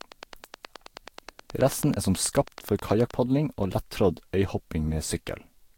Resten er som skapt for kajakkpadling og lett-trådd øyhopping med sykkel.